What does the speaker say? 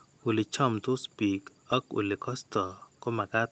Ole chamndos biik ak ole kosto ko makaat